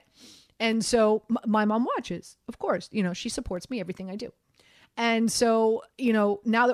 and so my mom watches, of course. You know, she supports me everything I do. And so, you know, now that